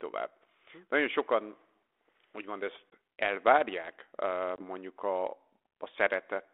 tovább. Hm. Nagyon sokan úgymond ezt elvárják mondjuk a, a szeretetnek,